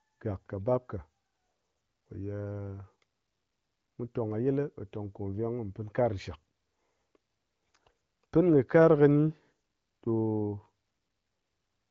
gak ka bap ka mu tong kɨ yil li ɓe tong ko veng kɨ mu pin kar shak, pin kɨ kar kini ɗo-o